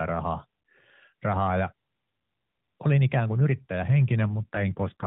rahaa. rahaa ja olin ikään kuin yrittäjähenkinen, mutta en koskaan